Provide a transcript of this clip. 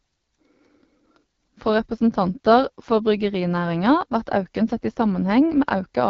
Frå representantar for bryggerinæringa vert auken sett i samanheng med auka